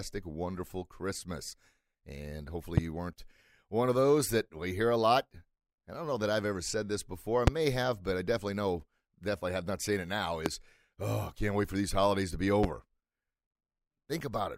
wonderful Christmas. And hopefully you weren't one of those that we hear a lot. I don't know that I've ever said this before. I may have, but I definitely know, definitely have not seen it now is, oh, can't wait for these holidays to be over. Think about it.